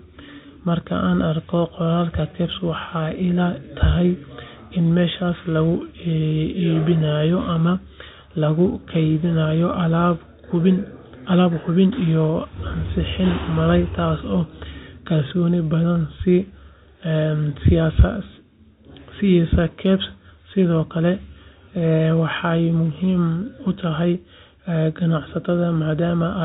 marka aan arko qoraalka KEBS waxay ila tahay in meeshaas lagu iibinayo ama lagu kaydinayo alaab hubin iyo ansixiin maray taasoo kalsooni badan i siisa KEBS sidoo kale waxay muhiim u tahay ganacsatada maadaama